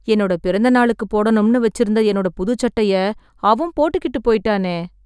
என்னோட பிறந்த நாளுக்கு போடணும்னு வெச்சிருந்த என்னோட புதுச் சட்டையை அவன் போட்டுகிட்டு போய்ட்டானே...